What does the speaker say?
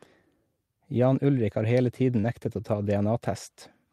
Jan Ullrich har hele tiden nektet å ta DNA-test.